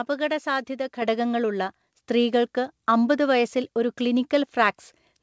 അപകടസാധ്യത ഘടകങ്ങളുള്ള സ്ത്രീകൾക്ക് അമ്പത് വയസ്സിൽ ഒരു ക്ലിനിക്കൽ ഫ്രാക്സ്